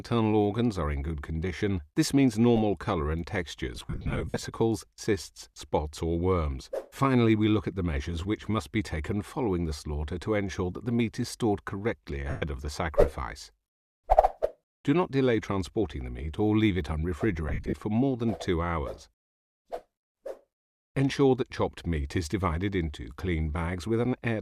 internal organs are in good condition, this means normal colour and textures with no vesicles, cysts, spots or worms. Finally, we look at the measures which must be taken following the slaughter to ensure that the meat is stored correctly ahead of the sacrifice. Do not delay transporting the meat or leave it unrefrigerated for more than two hours. Ensure that chopped meat is divided into clean bags with an